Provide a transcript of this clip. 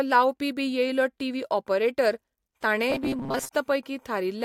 लावपी बी येयलो टिवी ऑपरेटर ताणेंय बी मस्त पैकी थारिल्ल्या